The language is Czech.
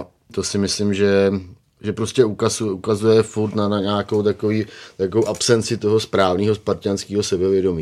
to si myslím, že že prostě ukazuje, ukazuje furt na, na nějakou takový, takovou absenci toho správného spartianského sebevědomí.